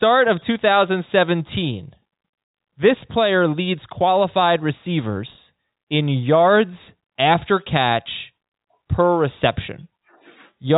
start of 2017, this player leads qualified receivers in yards after catch per reception.